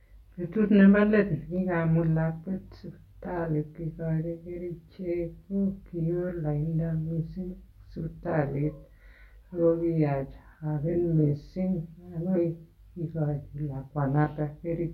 Betut nebo let ne kigamut lakwet siptali kigochi kerichek ko kiwoo lainda mising sipitalit ago kiyach agen mising agoi kigochi lakwanoto kerichek.